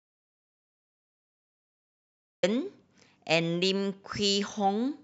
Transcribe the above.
Devan and Lim Quee Hong